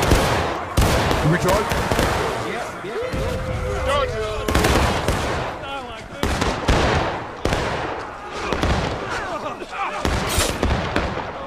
Recharge.